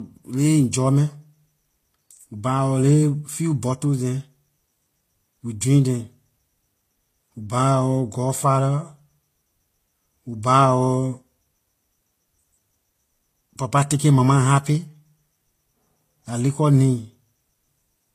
ley enjoyment buy our ley few bottles dem we drink dem we buy our godfather, we buy our papa- take- it- mama- happy dah liquor name